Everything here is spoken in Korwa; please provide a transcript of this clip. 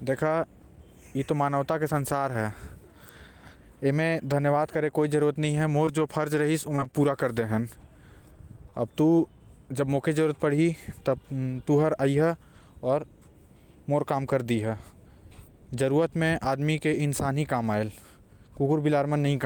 देखा ए त मानवता के संसार हे एमा धन्यवाद करे के कोई जरूरत नो हे। आऊ मोर जो फर्ज रहीस ओ मै पूरा कर देह हो आऊ ए भी सुन ल जब मोला जरूरत पढ़ी त